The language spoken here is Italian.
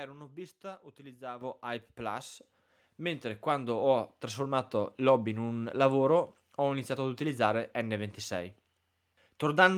ero un hobbista utilizzavo Hype Plus mentre quando ho trasformato l'hobby in un lavoro ho iniziato ad utilizzare N26. Tornando